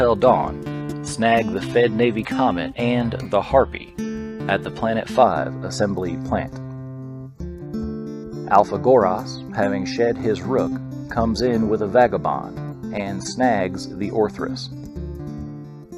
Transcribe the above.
Dawn snag the Fed Navy Comet and the Harpy at the Planet 5 assembly plant. Alpha Goros, having shed his rook, comes in with a vagabond and snags the Orthrus.